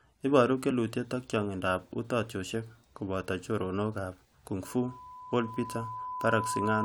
Ibooru keluutyet ak chaang'indo ap utaatyoosiek, kobooto chooronok ap kung' fu ; Paul peter, Baraka singano,